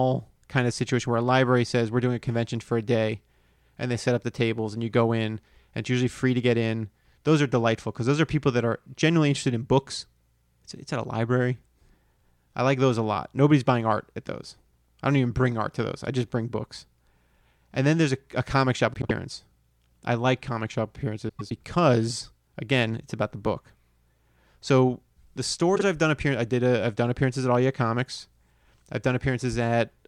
kind of situation where a library says we're doing a convention for a day and they set up the tables and you go in and it's usually free to get in. Those are delightful because those are people that are genuinely interested in books. It's, it's at a library. I like those a lot. Nobody's buying art at those. I don't even bring art to those. I just bring books. And then there's a, a comic shop appearance. I like comic shop appearances because again, it's about the book. So the stores I've done appearance I did a, I've done appearances at Aw Yeah Comics. I've done appearances at